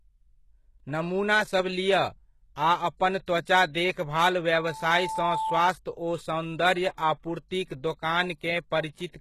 नमूना सब लिअ आ अपन त्वचा देखभाल व्यवसायसँ स्वास्थ्य ओ सौन्दर्य आपूर्तिक दोकानकेँ परिचित